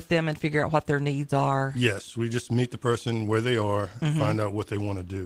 them and figure out what their needs are. Yes, we just meet the person where they are, mm-hmm. find out what they want to do,